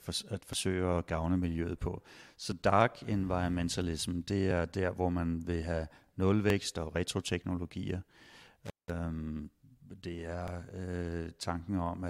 for, at forsøge at gavne miljøet på. Så dark environmentalism, det er der, hvor man vil have nulvækst og retroteknologier. Øh, det er øh, tanken om,